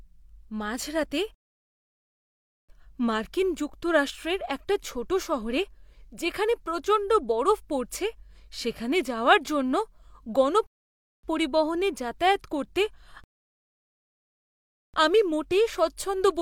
মাঝরাতে মার্কিন যুক্তরাষ্ট্রের একটা ছোট শহরে, যেখানে প্রচণ্ড বরফ পড়ছে, সেখানে যাওয়ার জন্য গণপরিবহনে যাতায়াত করতে আমি মোটেই স্বচ্ছন্দ